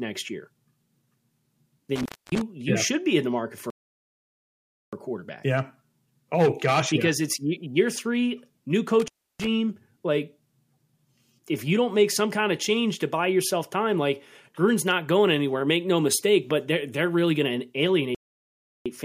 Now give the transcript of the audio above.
next year, then you you yeah. should be in the market for a quarterback. Yeah. Oh gosh, because yeah. it's year three, new coaching regime. Like if you don't make some kind of change to buy yourself time, like Gruden's not going anywhere. Make no mistake, but they're they're really going to alienate